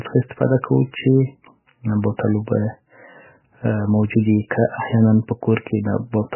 څخه استفاده کوو چی دبوتل اوبه موجودی یی .که احیانا په کور کی د بوتل